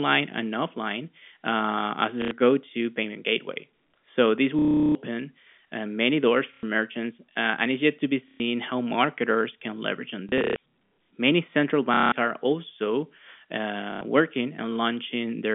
online and offline, uh, as their go to payment gateway. So, this will open uh, many doors for merchants, uh, and it's yet to be seen how marketers can leverage on this. Many central banks are also uh, working and launching